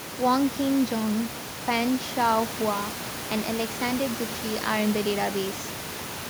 Wong Kin Jong Fan Shao Hua and Alexander Guthrie are in the database